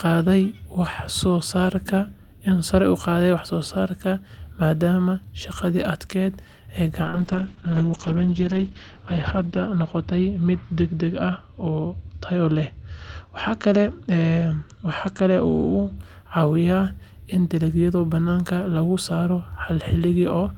qaaday wax-soo-saarka maadaama shaqadii adkayd ee gacanta lagu qaban jiray ay hadda noqotay mid degdeg ah oo tayo leh. Waxa kale oo uu ka caawiyay in dalagyo badan lagu beero hal xilli oo